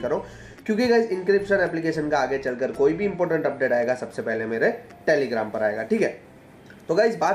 करो क्योंकि guys encryption application का आगे चलकर कोई भी इंपॉर्टेंट अपडेट आएगा सबसे पहले मेरे टेलीग्राम पर आएगा ठीक है तो गाइज बात